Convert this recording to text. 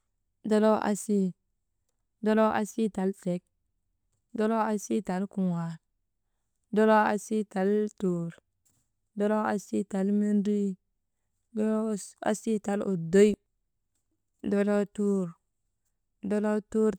doloo asii, doloo asii tal tek, doloo asii tal kuŋaal, doloo asii tal mendrii, doloo asii tal oddoy, doloo tuur, doloo tuur